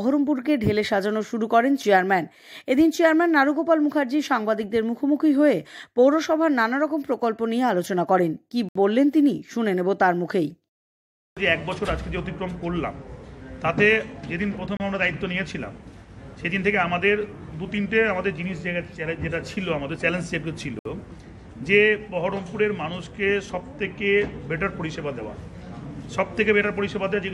বহরমপুরকে ঢেলে সাজানো শুরু করেন চেয়ারম্যান এদিন চেয়ারম্যান নারুগোপাল মুখার্জি সাংবাদিকদের মুখোমুখি হয়ে পৌরসভার নানা রকম প্রকল্প নিয়ে আলোচনা করেন কি বললেন তিনি শুনে শুনে নেব তার মুখেই যে এক বছর আজকে যে অতিক্রম করলাম তাতে যেদিন প্রথম আমরা দায়িত্ব নিয়েছিলাম সেদিন থেকে আমাদের দু তিনটে আমাদের জিনিস যেটা ছিল আমাদের চ্যালেঞ্জ যেগুলো ছিল যে বহরমপুরের মানুষকে সব থেকে বেটার পরিষেবা দেওয়া সব থেকে বেটার পরিষেবা দেওয়া